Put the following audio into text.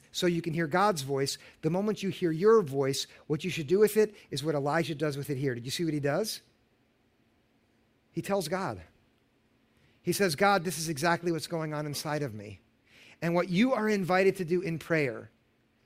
so you can hear God's voice, the moment you hear your voice, what you should do with it is what Elijah does with it here. Did you see what he does? He tells God. He says, God, this is exactly what's going on inside of me. And what you are invited to do in prayer